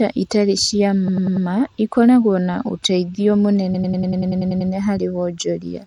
itarĩ cia ma ikoragwo na ũteithio mũnene harĩ wonjoria